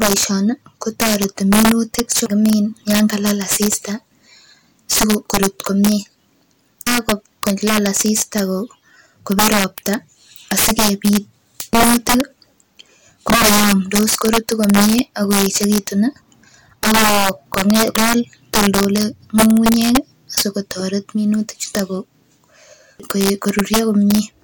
boisioni kotoreti minutik chekokimin yan kalal asista sikorut komie. kakolal asista kobet ropta asikebit minutik ih komoyomdos korutu komie akoeechekitun ih akotoltol, itoltole ng'ung'unyek ih sikotoret minutik chuton koruryo komie